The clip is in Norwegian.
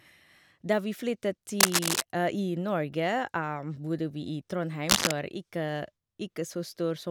Da vi flyttet ti i Norge, bodde vi i Trondheim, som var ikke ikke så stor